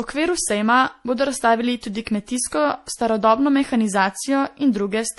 okviru sejma bodo razstavili tudi kmetijsko starodobno mehanizacijo in druge